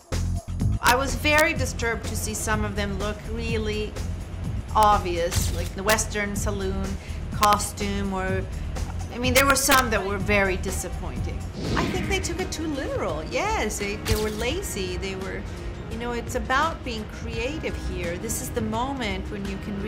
I was very disturbed to see some of them look really obvious, like the Western saloon costume, or I mean, there were some that were very disappointing. I think they took it too literal. Yes, they, they were lazy. They were know, it's about being creative here. This is the moment when you can